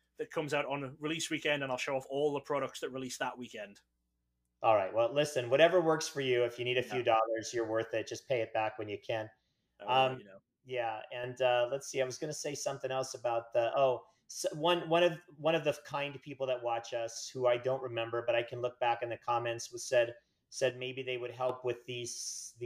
that comes out on release weekend and I'll show off all the products that release that weekend. All right. Well, listen, whatever works for you. If you need a few yeah. dollars, you're worth it. Just pay it back when you can. um, you know. Yeah. And uh, let's see. I was going to say something else about the oh so one one of one of the kind people that watch us, who I don't remember, but I can look back in the comments, was said said maybe they would help with these